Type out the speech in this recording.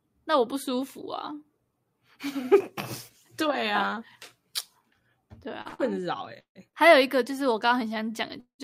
那我不舒服啊！对啊，对啊，困扰哎。还有一个就是我刚刚很想讲的，就